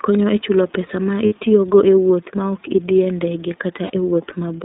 konyo e chulo pesa ma itiyogo e wuoth ma ok idhi e ndege kata e wuoth mabor.